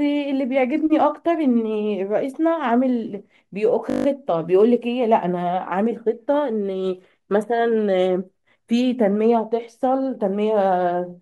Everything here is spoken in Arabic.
اللي بيعجبني اكتر ان رئيسنا عامل بيقول خطه بيقول لك ايه لا انا عامل خطه ان مثلا في تنميه هتحصل تنميه